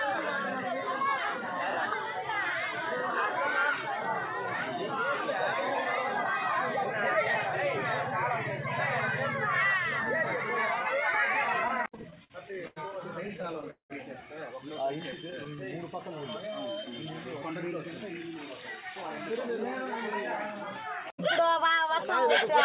మూడు పక్కన వర్షం